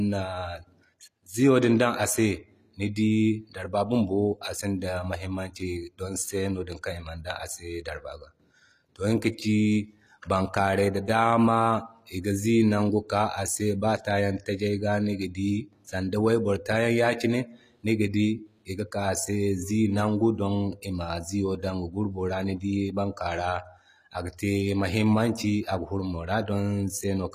na zii yo din dan a se ni dii darba bumbo a sinda muhimmaci don seno din kan iman dan a se. Aga furo mora don seno din kan Iman dan ase darba ga. To iga ka ci bankaray da dama iga zii nangu kaa ase ba tayan tajay ga sanda waybora tayan ya kine ni ga dii iga ka ase zii nangu din ima zii yo dan iga iŋga gurboya ra. Ni dii bankara aga te muhimmaci aga furo mora don seno